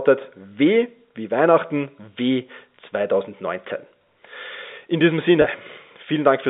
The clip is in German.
lautet W wie Weihnachten, W 2019. In diesem Sinne, vielen Dank